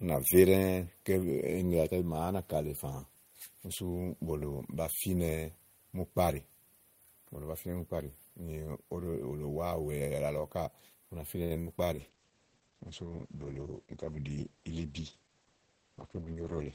ú nà vé ɖɛ́ɛ́ ké véŋeŋe màa ánàka lèe fãã úni sú bòlò bafínɛ múùkpáɖèe, bòlò ba fínɛ múùkpáɖèe, úni óɖò ó lèe ùwá wèe alɔ káà fínɛ núùkpáɖèe nú sú bòlò búniká bù ɖi ilíbi màaké bu nyo óɖòlèe,